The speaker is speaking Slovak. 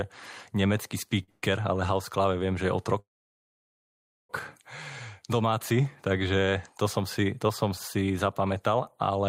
nemecký speaker, ale house klave viem, že je otrok domáci, takže to som, si, to som si zapamätal, ale